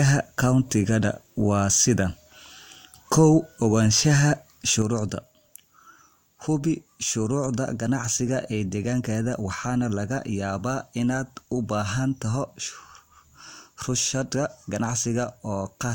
county-da waa sidan: Ogaanshaha Shuruucda Hubi shuruucda ganacsi ee deegaankaaga, waxaana laga yaabaa inaad u baahato rukhsad ganacsi oo khaas